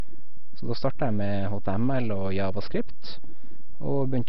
Så da starta jeg med HTML og JavaScript, og begynte